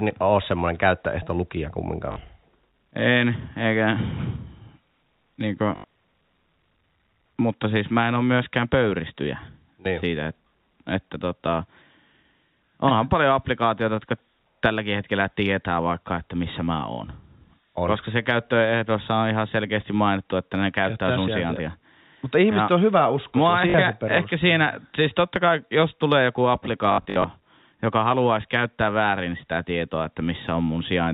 ole semmoinen käyttäehto lukija kumminkaan. En, eikä niin kuin, mutta siis mä en ole myöskään pöyristyjä niin. siitä, että, että tota, onhan paljon applikaatioita, jotka tälläkin hetkellä tietää vaikka, että missä mä oon. On. Koska se käyttöehdossa on ihan selkeästi mainittu, että ne käyttää Jättää sun sijaintia. Mutta ihmiset ja on hyvä usko, siihen ehkä, se ehkä siinä, siis totta kai jos tulee joku applikaatio, joka haluaisi käyttää väärin sitä tietoa, että missä on mun sijainti,